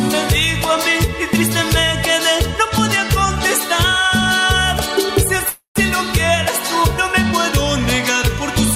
me dijo a mí y triste me quedé, no podía contestar. Si así lo quieres tú, no me puedo negar por tu